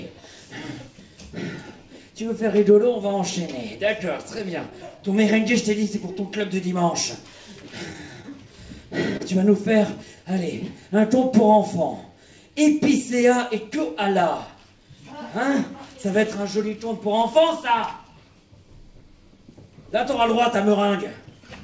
Tu veux faire rigolo, on va enchaîner. D'accord, très bien. Ton merengue, je t'ai dit, c'est pour ton club de dimanche. Tu vas nous faire, allez, un ton pour enfants. Épicéa et koala. Hein Ça va être un joli ton pour enfants, ça Là, t'auras le droit à ta meringue.